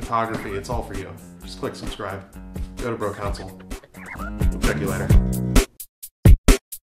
photography, it's all for you. Just click subscribe. Go to Bro Council. We'll check you later.